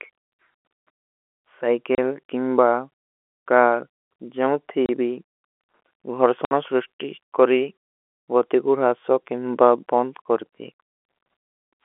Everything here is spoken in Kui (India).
ସାଇକେଲ କେଂବା କା ଜବ ଥୀ ଭର୍ଷଣ ସ୍ରୁଷ୍ଟି କରୀ। ଵତିକୁର ହାସୋ କେଂବା ବଂଦ କରତୀ